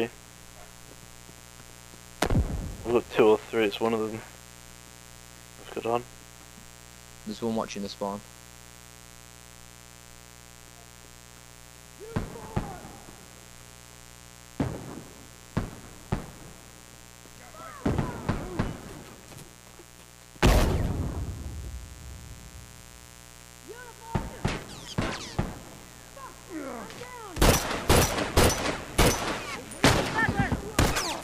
I've got two or three, it's one of them. I've got on. There's one watching the spawn.